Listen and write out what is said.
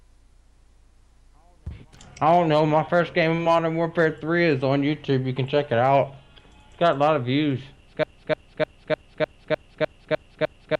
I don't know. My first game, of Modern Warfare 3, is on YouTube. You can check it out. It's got a lot of views got that.